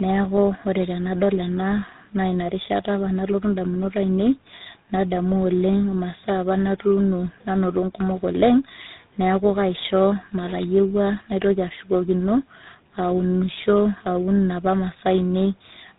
neakuu ore tenadol ena naainarishata apa nalotu indamunot ainei nadamu oleng' masaa apa natuuno nanoto nkumok oleng' neaku kaisho matayeuwa naitoki ashukokino aunisho, aun inapa masaa ainei